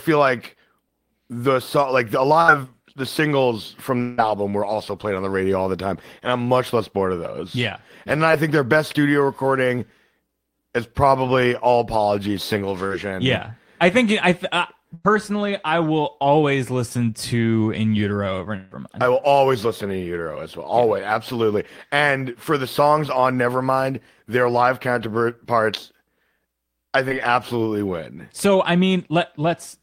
feel like the song, like a lot of the singles from album were also played on the radio all the time, and I'm much less bored of those. Yeah, and I think their best studio recording is probably All Apologies single version. Yeah, I think I. Th- I- uh, personally, I will always listen to In Utero over Nevermind. I will always listen to In Utero as well. Always, yeah. absolutely. And for the songs on Nevermind, their live counterparts, I think, absolutely win. So I mean, let let's,